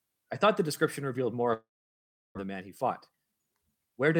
I thought the description revealed more the man he fought. Where did